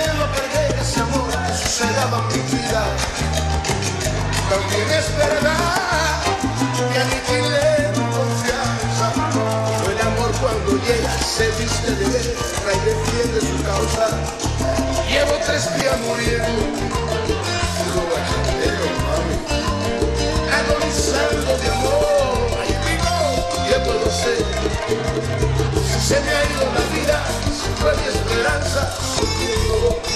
es verdad que a mi tiene confianza. Pero el amor cuando llega se viste de guerra y defiende su causa. Llevo tres días muriendo, puro mami. Agonizando de amor, ay digo, yo todo sé. Se me ha ido la vida, siempre mi esperanza, contigo.